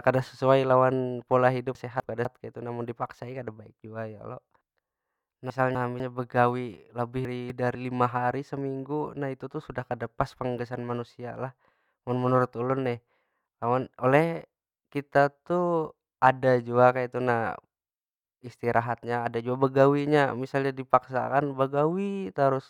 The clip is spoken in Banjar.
kada sesuai lawan pola hidup, kada sehat kaytu nah. Munnya dipaksai kada baik jua ya kalo? Nah misalnya begawi labih dari lima hari seminggu, nah itu tu sudah kada pas pang gasan manusia lah mun menurut ulun, nih. oleh kita tuh ada jua kaytu nah istirahatnya, ada jua begawinya. Misalnya dipaksakan begawi tarus.